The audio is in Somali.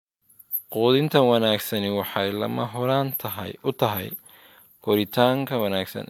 Quudinta wanaagsani waxay lama huraan u tahay koritaanka wanaagsan